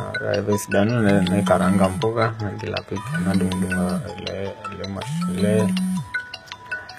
ore pesidanu, naikaraanka mpuka